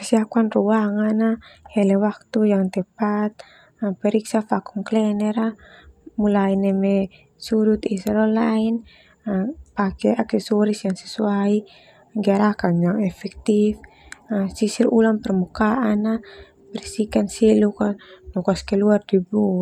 Persiapkan ruangan ah, hele waktu yang tepat, periksa vakum cleaner ah, mulai neme sudut Esa lo lain ah, pake aksesoris yang sesuai, gerakan yang efektif, sisir ulang permukaan ah, bersihkan seluk ka no kasih keluar debu